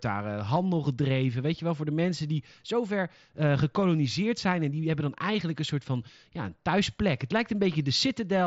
daar handel gedreven. Weet je wel, voor de mensen die zover gekoloniseerd zijn... en die hebben dan eigenlijk een soort van ja, een thuisplek. Het lijkt een beetje de Citadel